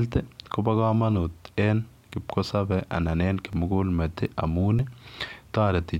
health Kobo komonut eng kipkosopei anan en kimugul met amun toreti